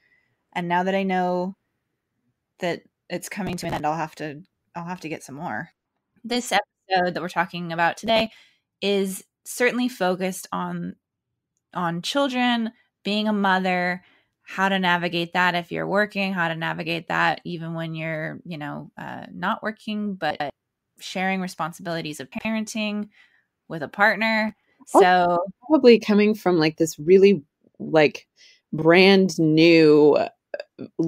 And now that I know that it's coming to an end, I'll have to I'll have to get some more. This episode that we're talking about today is certainly focused on on children, being a mother, how to navigate that if you're working, how to navigate that even when you're, you know, uh, not working, but sharing responsibilities of parenting with a partner. Oh, so probably coming from like this really like brand new uh,